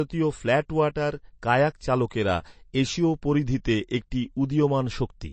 ভারতীয় flat water kayak চালকেরা এশীয় পরিধিতে একটি উদীয়মান শক্তি।